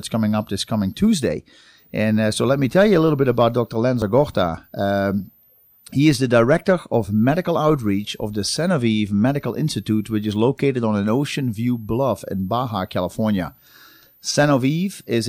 coming up this coming Tuesday. And uh, so, let me tell you a little bit about Dr. Lanzagorta. Um, he is the director of medical outreach of the Sanoviv Medical Institute, which is located on an ocean view bluff in Baja, California. Sanoviv is